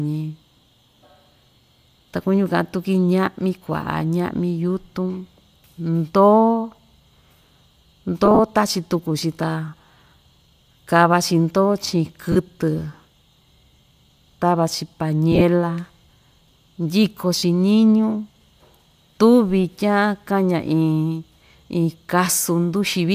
ta kuñu ka'a tuki ña'mi kua'a ña'mi yutun, ndoò ndoò tachi tuku‑chi ta kava‑chi ndoò chi'in kɨtɨ tava‑chi pañela, ndyiko‑chi ñiñu tuvi tyaan kaña iin iin kasu nduxi